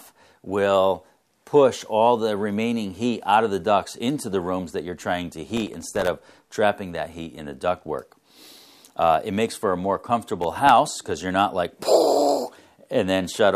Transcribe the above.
will push all the remaining heat out of the ducts into the rooms that you're trying to heat instead of trapping that heat in the ductwork. Uh, it makes for a more comfortable house because you're not like and then shut